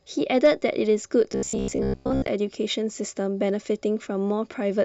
he added that IT is good to see Singapore's education system benefiting from more private